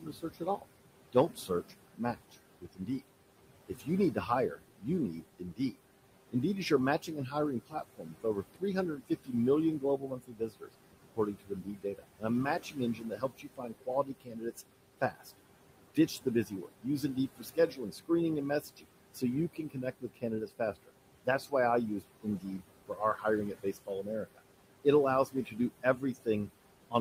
to search at all. Don't search. Match with Indeed. If you need to hire, you need Indeed. Indeed is your matching and hiring platform with over 350 million global monthly visitors, according to Indeed data, and a matching engine that helps you find quality candidates fast. Ditch the busy work. Use Indeed for scheduling, screening, and messaging so you can connect with candidates faster. That's why I use Indeed for our hiring at Baseball America. It allows me to do everything